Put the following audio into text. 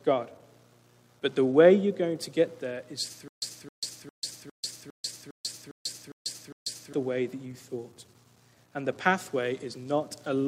God. But the way you're going to get there is through the way that you thought. And the pathway is not a